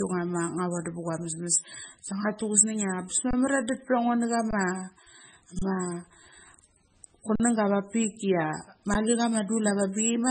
de ngua ma ngua tuguesneng chia bes mamar chia det pathango thechama ma chununga avapik chia mali chama